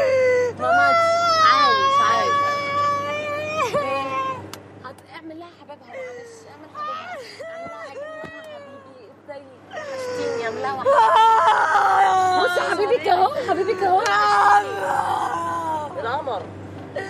ما ماتش عايش عايش هتعمل لها حبيبها معلش اعمل حبيبها اعمل لها حبيبي ازاي وحشتيني اعمل لها وحشتيني بصي حبيبك اهو حبيبك اهو القمر